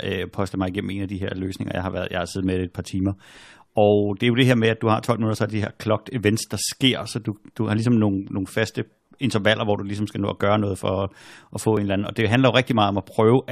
øh, poste mig igennem en af de her løsninger, jeg har været, jeg har siddet med det et par timer. Og det er jo det her med, at du har 12 minutter, så er de her clocked events, der sker, så du, du har ligesom nogle, nogle faste intervaller, hvor du ligesom skal nå at gøre noget for at, at få en eller anden. Og det handler jo rigtig meget om at prøve